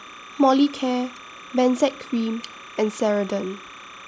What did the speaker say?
Molicare Benzac Cream and Ceradan